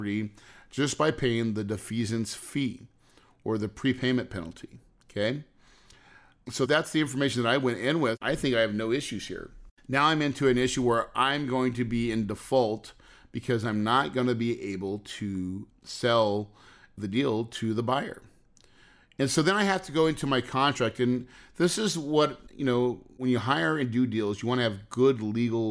just by paying the defeasance fee or the prepayment penalty. Okay? So that's the information that I went in with. I think I have no issues here. Now I'm into an issue where I'm going to be in default because I'm not going to be able to sell the deal to the buyer. And so then I have to go into my contract. And this is what, you know, when you hire and do deals, you want to have good legal